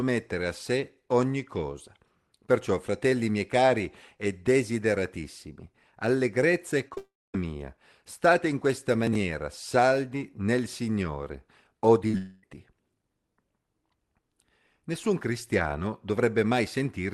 sottomettere a sé ogni cosa. Perciò, fratelli miei cari e desideratissimi, allegrezza e mia, state in questa maniera saldi nel Signore, o diletti nessun cristiano dovrebbe mai sentirsi